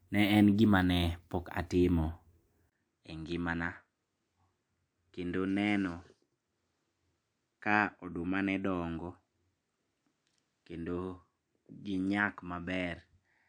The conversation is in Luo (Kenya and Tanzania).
ne en gimane pok atimo e ngimana, kendo neno ka oduma nedongo, kendo ginyak maber